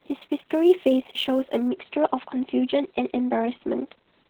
his whiskery face shows A mixture of confusion and embarrassment